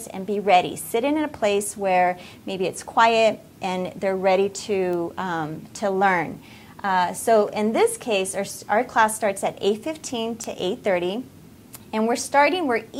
and be ready. Sit in a place where maybe it's quiet and they're ready to, um, to learn. Uh, so in this case, our, our class starts at 8.15 to 8.30. And we're starting, we're